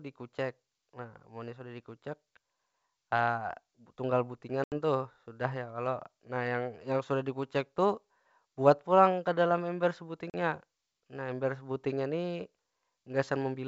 dikucek. Nah munnya sudah dikucek, tunggal butingan tuh sudah ya kalo? Nah yang- yang sudah dikucek tuh buat pulang ke dalam ember sebutingnya. Nah ember sebutingnya ni, gasan